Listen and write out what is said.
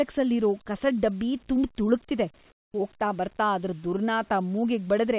ಕಾಂಪ್ಲೆಕ್ಸಲ್ಲಿರೋ ಕಸದ್‌ ಡಬ್ಬಿ ತುಂಬ್‌ ತುಳುಕ್ತಿದೆ, ಹೋಗ್ತಾ ಬರ್ತಾ ಅದ್ರ್‌ ದುರ್ನಾತ ಮೂಗಿಗ್‌ ಬಡ್ದ್ರೆ